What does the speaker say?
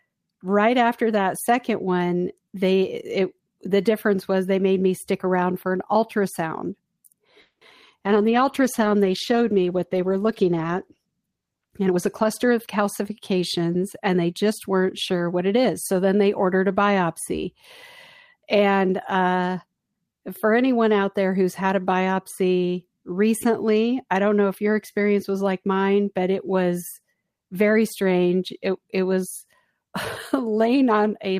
right after that second one, they, it, the difference was they made me stick around for an ultrasound. And on the ultrasound, they showed me what they were looking at. And it was a cluster of calcifications, and they just weren't sure what it is. So then they ordered a biopsy. And uh, for anyone out there who's had a biopsy recently, I don't know if your experience was like mine, but it was very strange. It, it was laying on a